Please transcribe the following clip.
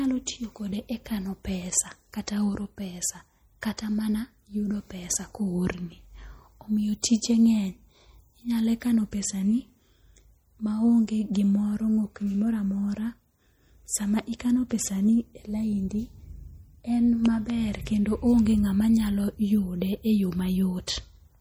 tiyokode e kano pesa kata oro pesa kata mana yudo pesa ko o or ni. Omiyo tije ng'eny. Inyalo kano pesani, maonge gomoro mok gimoro amora. Sama ikano pesani e laindi, en maber kendo onge ng'ama nya yude e yo mayot.